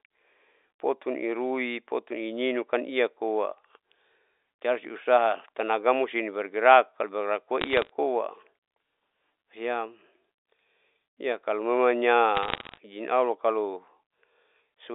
potun irui potun ininukan ia koa, itaharus usaha tenagaam musti nibergerak bergerak koa ia koa siam hiya kalomemanya ijin allah kalo